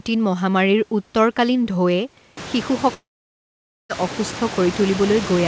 nineteen মহামাৰীৰ উত্তৰকালীন ঢৌৱে শিশুসকলক অসুস্থ কৰি তুলিবলৈ গৈ